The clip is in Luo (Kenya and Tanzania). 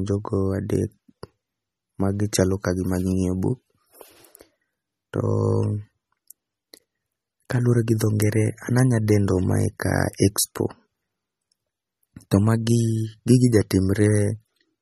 jogo adek ma gichalo ka gima ging'iyo buk. To kaluwore gi dho ngere an anyadendo mae ka expov, to mae gigi jatimre